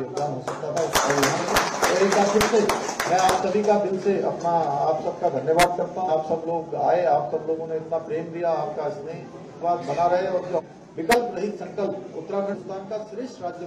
योगदान हो सकता था और यहाँ एक बार फिर से मैं आप सभी का दिल से अपना आप सबका धन्यवाद करता आप सब लोग आए आप सब लोगों ने इतना प्रेम दिया आपका स्नेह आशीर्वाद बना रहे और जो विकल्प रहित संकल्प उत्तराखंड हिंदुस्तान का श्रेष्ठ राज्य